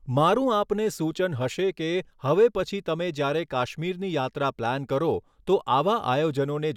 મારું આપને સૂચન હશે કે હવે પછી તમે જ્યારે કાશ્મીરની યાત્રા પ્લાન કરો તો આવા આયોજનોને